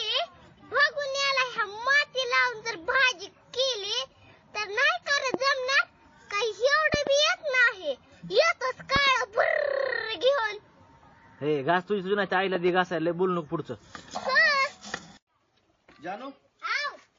हे घास तुझी तुझी नाही आईला दे घासायला लय बोल नको पुढचं जानू